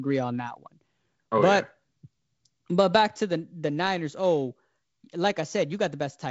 agree on that one. Oh, but yeah. but back to the the Niners. Oh, like I said, you got the best tight